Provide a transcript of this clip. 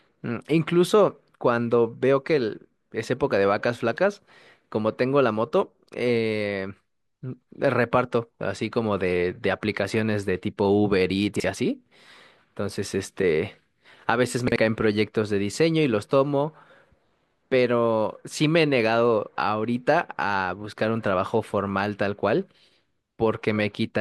mm, incluso cuando veo que el- es época de vacas flacas, como tengo la moto, eh, mm, reparto, así como de, de aplicaciones de tipo Uber Eats y así. Entonces, este, a veces me caen proyectos de diseño y los tomo, pero sí me he negado ahorita a buscar un trabajo formal tal cual porque me